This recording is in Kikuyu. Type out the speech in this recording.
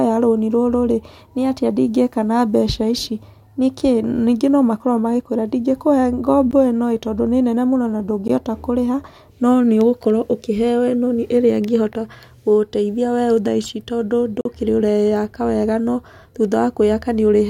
rũni rũrũ rĩ, nĩ atĩa ndingĩka na mbeca ici? Ningĩ nomakoragwo magĩkwĩra ndingĩkũhe ngombo ĩno ĩĩ, tondũ nĩ nene mũno na ndũngĩhota kũrĩha, no nĩũgũkorwo ũkĩheo ĩno ĩrĩa ĩngĩhota gũgũteithia weũ thaa ici tondũ ndũkĩrĩ ũreyaka wega no thutha wa kwĩyaka nĩũrĩheo